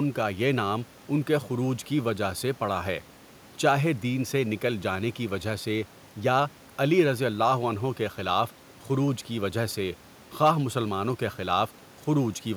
ان کایہ نام ان کےخروج کی وجہ سےپڑاہے ، چاہےدین سےنکل جانےکی وجہ سےیا علی رضی اللہ عنہ کےخلاف خروج کی وجہ سےخواہ مسلمانوں کے خلاف خروج کی